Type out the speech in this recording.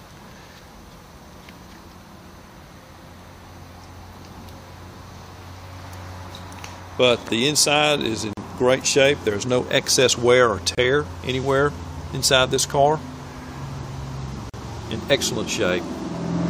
But the inside is in great shape. There's no excess wear or tear anywhere inside this car. In excellent shape.